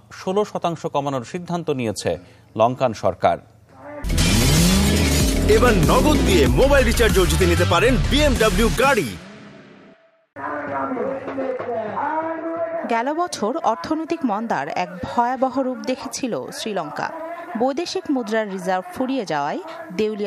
ষোলো শতাংশ কমানোর সিদ্ধান্ত নিয়েছে লঙ্কান সরকার এবার নগদ দিয়ে মোবাইল রিচার্জও জিতে নিতে পারেন বিএমডাব্লিউ গাড়ি গেল বছর অর্থনৈতিক মন্দার এক ভয়াবহ রূপ দেখেছিল শ্রীলঙ্কা বৈদেশিক মুদ্রার রিজার্ভ ফুরিয়ে যাওয়ায় দেউলিয়া